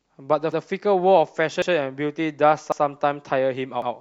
but the fickle world of fashion and beauty does sometime tire him out